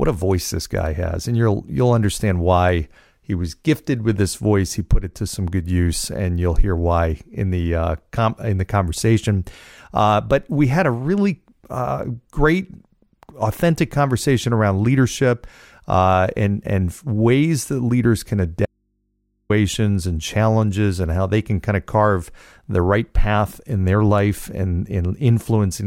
What a voice this guy has, and you'll you'll understand why he was gifted with this voice. He put it to some good use, and you'll hear why in the uh, com- in the conversation. Uh, but we had a really uh, great, authentic conversation around leadership, uh, and and ways that leaders can adapt situations and challenges and how they can kind of carve the right path in their life and in influencing